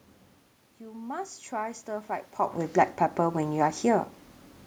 YOU must Try Stir Fried Pork with Black Pepper when YOU Are here